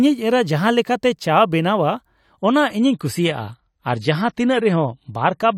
ᱤᱧᱤᱡ ᱮᱨᱟ ᱡᱟᱦᱟᱸ ᱞᱮᱠᱟᱛᱮ ᱪᱟᱭ ᱵᱮᱱᱟᱣᱟ ᱚᱱᱟ ᱤᱧᱤᱧ ᱠᱩᱥᱤᱭᱟᱜᱼᱟ ᱟᱨ ᱡᱟᱦᱟᱸ ᱛᱤᱱᱟᱹᱜ ᱨᱮᱦᱚᱸ ᱒ ᱠᱟᱯ